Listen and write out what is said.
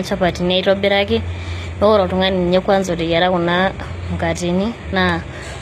chapatini aitobiraki naa ore oltungani ninye kwanza oteyiera mukateni naa